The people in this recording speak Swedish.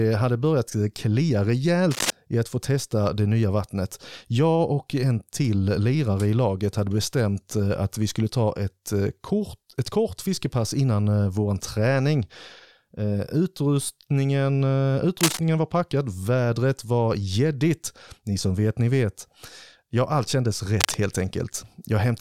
det hade börjat klia rejält i att få testa det nya vattnet. Jag och en till lirare i laget hade bestämt eh, att vi skulle ta ett, kort, ett kort fiskepass innan vår träning. utrustningen, utrustningen var packad, vädret var gäddigt. Ni som vet, ni vet. Ja, allt kändes rätt helt enkelt. Jag hämtade